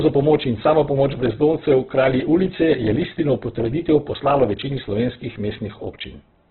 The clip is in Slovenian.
za pomoč in samopomoč brezdomcev Kralji ulice je listino v potrditev poslalo večini slovenskih mestnih občin.